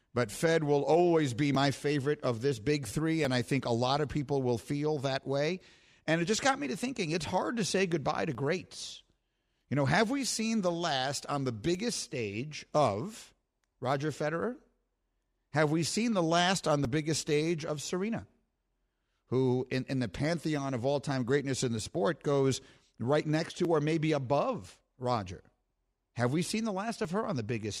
but Fed will always be my favorite of this big three, and I think a lot of people will feel that way. And it just got me to thinking it's hard to say goodbye to greats. You know, have we seen the last on the biggest stage of Roger Federer? Have we seen the last on the biggest stage of Serena, who in, in the pantheon of all time greatness in the sport goes right next to or maybe above Roger? Have we seen the last of her on the biggest